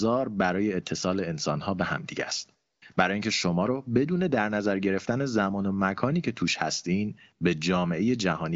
برای اتصال انسانها به همدیگه است برای اینکه شما رو بدون در نظر گرفتن زمان و مکانی که توش هستین به جامعه جهانی